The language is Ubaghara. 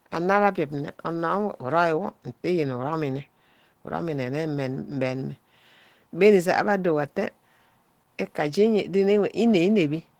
anor ani abinne ónor wor írominé anim nte enh uomîne. íromine nne mben meh abba dowoh atte aka je ren wor înep-îneppi